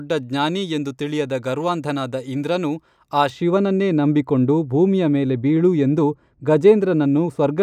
ದೊಡ್ಡಜ್ಞಾನಿ ಎಂದು ತಿಳಿಯದ ಗರ್ವಾಂಧನಾದ ಇಂದ್ರನು ಆ ಶಿವನನ್ನೇ ನಂಬಿಕೊಂಡು ಭೂಮಿಯ ಮೇಲೆ ಬೀಳು ಎಂದು ಗಜೇಂದ್ರನನ್ನು